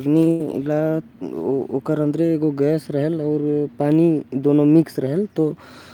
गैस अउ पानी के मिला के डाले